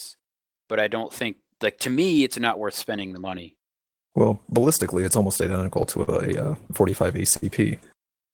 but I don't think like to me, it's not worth spending the money. Well, ballistically, it's almost identical to a uh, 45 ACP.